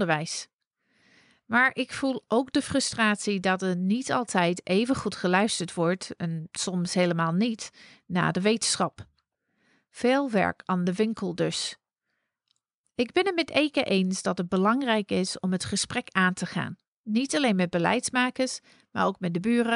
onderwijs. Maar ik voel ook de frustratie dat er niet altijd even goed geluisterd wordt, en soms helemaal niet, naar de wetenschap. Veel werk aan de winkel dus. Ik ben het met Eke eens dat het belangrijk is om het gesprek aan te gaan. Niet alleen met beleidsmakers, maar ook met de buren,